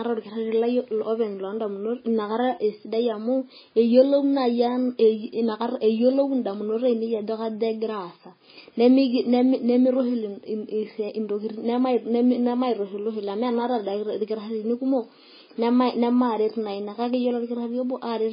orkereti loo damunot, naa ina kata esidai amu iyau, amu etiolo ina kata damunot aainei ajo kainyoo egira aasa, nemeitushul isiatin, intokitin, nemaitushulushul, amu enaata ildakitarini, kumok. nemamaret naaa ina. kake ore olkitari obo